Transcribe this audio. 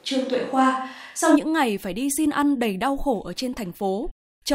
Trương Tuệ Khoa. Sau những ngày phải đi xin ăn đầy đau khổ ở trên thành phố, trở